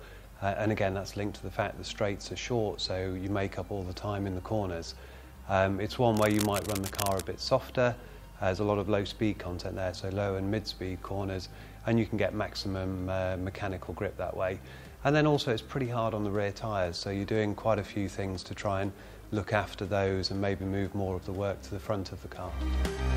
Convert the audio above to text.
uh, and again, that's linked to the fact the straights are short, so you make up all the time in the corners. Um, it's one way you might run the car a bit softer. Uh, there's a lot of low speed content there, so low and mid speed corners, and you can get maximum uh, mechanical grip that way. And then also it's pretty hard on the rear tyres, so you're doing quite a few things to try and look after those and maybe move more of the work to the front of the car.